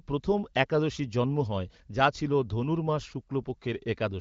প্রথম একাদশীর জন্ম হয়, যা ছিল ধনুর্মাস শুক্লপক্ষের একাদশী।